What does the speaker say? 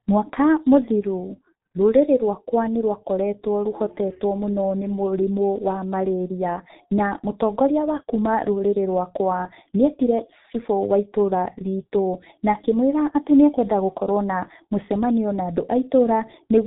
Mwaka mũthĩrũ, rũrĩrĩ rwakwa nĩrũkoretwo rũhotetwo mũno nĩ mũrĩmũ wa marĩria na mũtongoria wa kũma rũrĩrĩ-inĩ rwakwa , nĩ etĩre cĩbũ wa ĩtũra rĩ tũ na akĩmwĩra nĩ ekwenda gũkorwo na mũcemanio na andũ a itũra nĩgũo